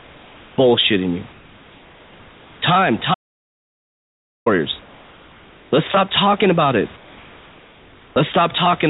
bullshitting you. Time, time warriors. Let's stop talking about it. Let's stop talking